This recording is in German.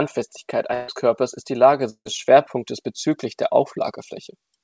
Standfestigkeit eines Körpers ist die Lage seines Schwerpunktes bezüglich der Auflagefläche.